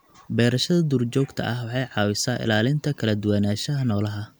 Beerashada duurjoogta ah waxay caawisaa ilaalinta kala duwanaanshaha noolaha.